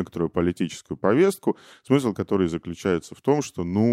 некоторую политическую повестку, смысл которой заключается в том, что,